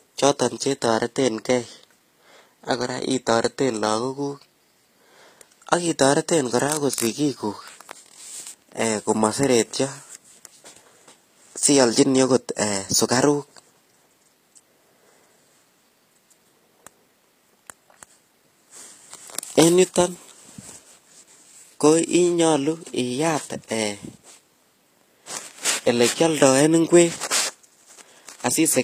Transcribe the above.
choton chetoretengei ak koraa chetoreten lagokuk ak itoreten koraa sigikuk komoseretio siolchini okot sukaruk, en yuton konyolu iyat ee elekioltoen inkwek asisekeni